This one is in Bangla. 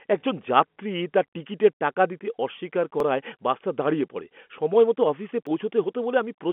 একজন যাত্রী তার টিকিটের টাকা দিতে অস্বীকার করায় বাসটা দাঁড়িয়ে পড়ে। সময়মতো অফিসে পৌঁছতে হতো বলে আমি